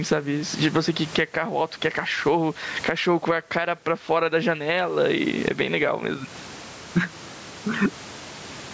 sabe? De você que quer carro alto, quer cachorro, cachorro com a cara pra fora da janela, e é bem legal mesmo.